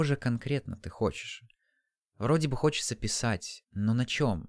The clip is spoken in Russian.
же конкретно ты хочешь. Вроде бы хочется писать, но на чем?